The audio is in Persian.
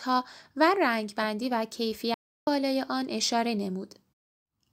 ها و بندی و کیفیت بالای آن اشاره نمود.